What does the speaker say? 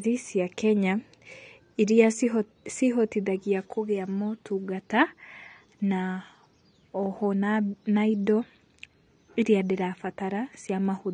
cia kenya, iria cihotithagio kũgĩa motungata na oho nai naindo iria ndĩrabatara cia